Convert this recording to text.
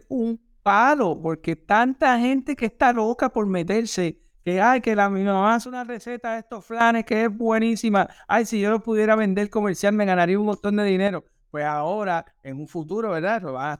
un palo, porque tanta gente que está loca por meterse, que ay, que la mi mamá hace una receta de estos flanes que es buenísima, ay, si yo lo pudiera vender comercial me ganaría un montón de dinero. Pues ahora, en un futuro, ¿verdad? Lo van a